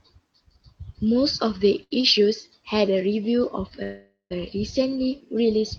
Most of the issues had a review of a recently released